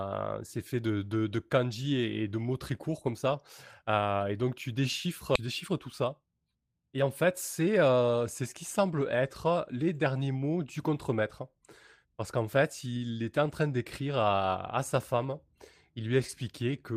c'est fait de, de, de kanji et, de mots très courts comme ça. et donc, tu déchiffres, déchiffres tout ça. Et en fait, euh, c'est ce qui semble être les derniers mots du contremaître. Parce qu'en fait, il était en train d'écrire à, sa femme. Il lui expliquait que